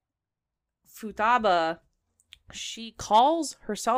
Futaba, she calls her cell